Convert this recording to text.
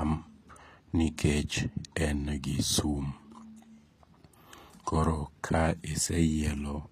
nikech en gi sum. Koro ka iseyiero